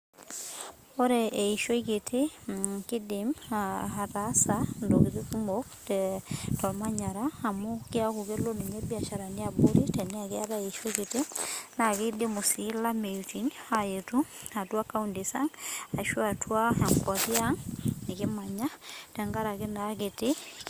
ore eishoi kiti naa etaasa intokitin kumok oleng tebiaahara tenkaraki keetae eishoi kiti ilameitinamu kikiti naa